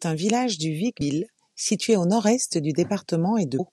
un village du Vic-Bilh, situé au nord-est du département et de Pau.